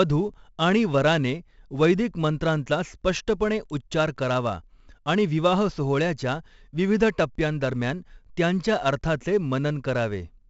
वधू आणि वराने वैदिक मंत्रांचा स्पष्टपणे उच्चार करावा आणि विवाह सोहळ्याच्या विविध टप्प्यांदरम्यान त्यांच्या अर्थाचे मनन करावे.